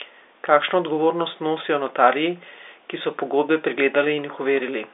Kakšno odgovornost nosijo notarji, ki so pogodbe pregledali in jih overili?